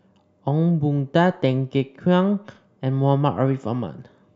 Ong Boon Tat Tan Kek Hiang and Muhammad Ariff Ahmad